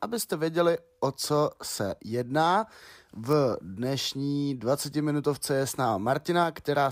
abyste věděli, o co se jedná. V dnešní 20 minutovce je s námi Martina, která